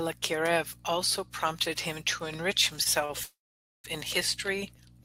Balakirev also prompted him to enrich himself in history,